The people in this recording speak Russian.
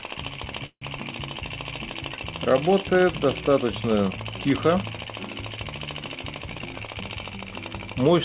Работает достаточно тихо. мощность